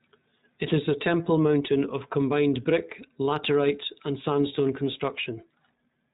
It is a temple mountain of combined brick, laterite and sandstone construction.